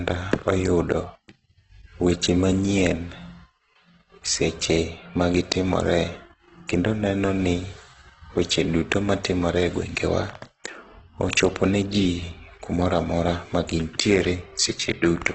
oyudo weche manyien seche magitimore, kendo nenoni weche duto matimore e gwengewa ochopone jii kumora amora magin ntiere seche duto.